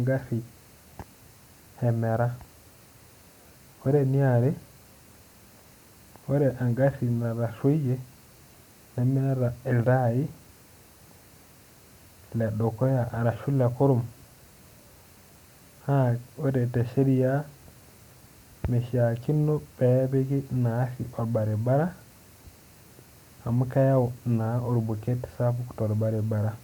engarri emera ore eniare ore engarri natarruoyie nemeeta iltai ledukuya arashu lekurum naa ore te sheria meshiakino peepiki ina arri orbaribara amu keyau naa orbuket sapuk torbaribara